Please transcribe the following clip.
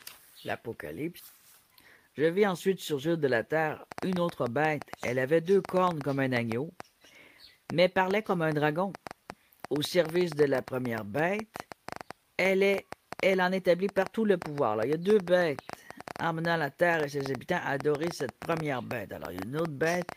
l'Apocalypse. Je vis ensuite surgir de la terre une autre bête. Elle avait deux cornes comme un agneau, mais parlait comme un dragon. Au service de la première bête, elle, est, elle en établit partout le pouvoir. Là, il y a deux bêtes emmenant la terre et ses habitants à adorer cette première bête. Alors, il y a une autre bête